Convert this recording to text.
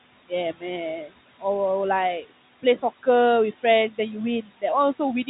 yeah man or like play soccer with friend then you win that one also winning